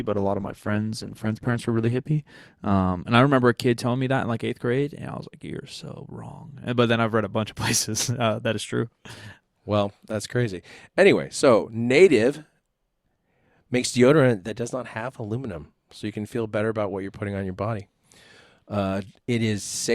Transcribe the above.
but a lot of my friends and friends' parents were really hippie. Um, and I remember a kid telling me that in like eighth grade, and I was like, "You're so wrong." But then I've read a bunch of places uh, that is true. Well, that's crazy. Anyway, so Native makes deodorant that does not have aluminum, so you can feel better about what you're putting on your body. Uh, it is safe.